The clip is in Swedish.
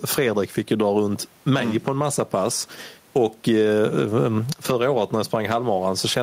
Fredrik fick ju dra runt mig mm. på en massa pass. Och eh, mm, förra året när jag sprang halvmaran så kände